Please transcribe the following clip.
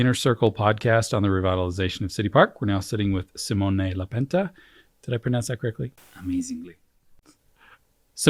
Inner Circle podcast on the revitalization of City Park. We're now sitting with Simone Lapenta. Did I pronounce that correctly? Amazingly.